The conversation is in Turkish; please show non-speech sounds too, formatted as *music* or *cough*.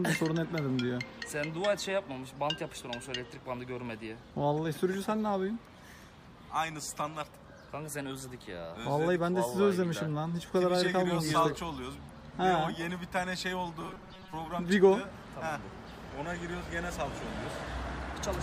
sorun etmedim diyor. *laughs* Sen dua et şey yapmamış bant yapıştırmamış elektrik bandı görme diye. Vallahi sürücü sen ne yapıyorsun? Aynı standart. Kanka seni özledik ya. Özledik. Vallahi ben de sizi özlemişim gider. lan. Hiç bu kadar ayrı kalmadım. Salça oluyoruz. He. O yeni bir tane şey oldu. Program Digo. çıktı. Tamam. Ona giriyoruz gene salça oluyoruz. Çalıştı